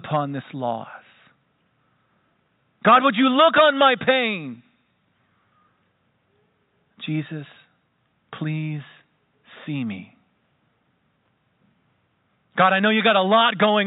upon this loss? God, would you look on my pain? Jesus, please see me. God, I know you got a lot going